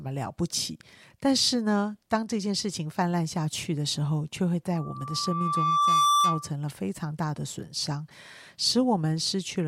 么了不起，但是呢，当这件事情泛滥下去的时候，却会在我们的生命中造造成了非常大的损伤，使我们失去了